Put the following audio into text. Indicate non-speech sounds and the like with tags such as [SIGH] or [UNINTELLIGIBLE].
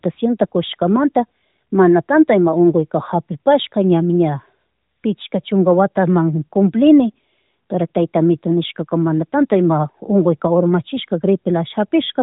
kushkamanta [NOISE] mana tanto ukuyka japipashka ñami, ña [NOISE] pishka chunka wataman cumpline [NOISE] [UNINTELLIGIBLE] tayta amito nishka mana atanto ima unkuyka urmachishka, gripila hapishka